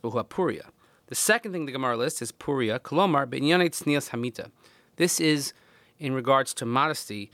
puria. The second thing the Gemara lists is puria kolomar b'inyanet snias hamita. This is in regards to modesty